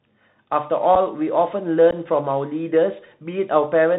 after all we often learn from our leaders be it our parents